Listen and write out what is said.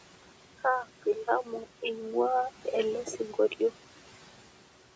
kaa filamu ingwaa elesingolio